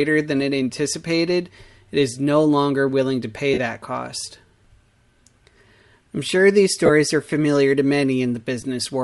than it anticipated, it is no longer willing to pay that cost. I'm sure these stories are familiar to many in the business